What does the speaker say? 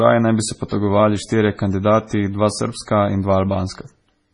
naj bi se potegovali štirje kandidati, dva srbska in dva albanska.